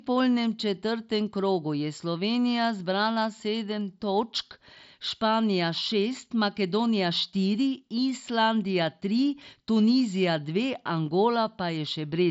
nepolnem četrtem krogu je Slovenija zbrala sedem točk, Španija šest, Makedonija štiri, Islandija tri, Tunizija dve, Angola pa je še